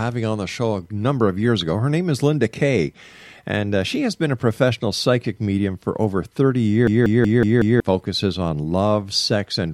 having on the show a number of years ago. Her name is Linda Kaye, and uh, she has been a professional psychic medium for over 30 years. focuses on love, sex, and